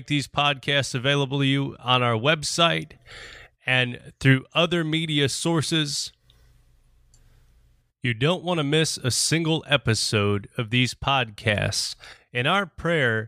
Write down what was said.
these podcasts available to you on our website and through other media sources. You don't want to miss a single episode of these podcasts. And our prayer